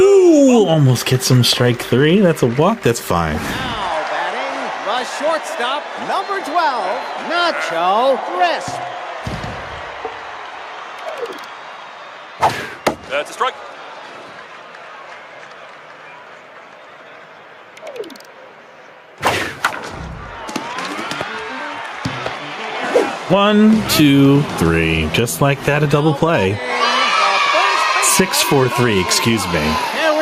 Ooh, almost gets him strike three. That's a walk. That's fine. One, two, three. Just like that, a double play. Six, four, three, excuse me.